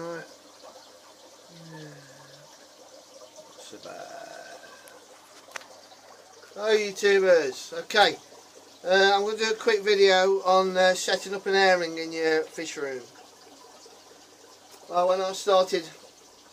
alright. Yeah. So bad. Hi YouTubers. Okay. Uh, I'm going to do a quick video on uh, setting up an air ring in your fish room. Well, when I started